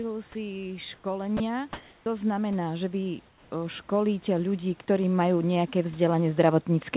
si školenia. To znamená, že vy školíte ľudí, ktorí majú nejaké vzdelanie zdravotnícke, alebo